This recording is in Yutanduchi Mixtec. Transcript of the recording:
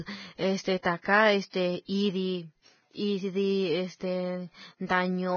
este taka este idii idii este, ndaño'o